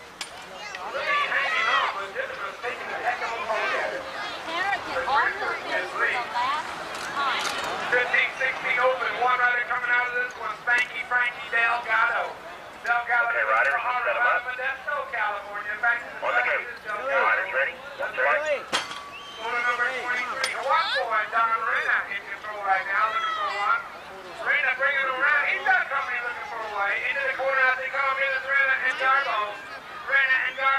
hanging on, taking heck of also the last One rider coming out of this one. Spanky Frankie Delgado. Delgado okay, set up. California. On the gate. Riders ready? number in control right now.